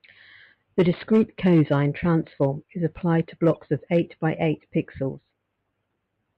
The discrete cosine transform is applied to blocks of eight by eight pixels.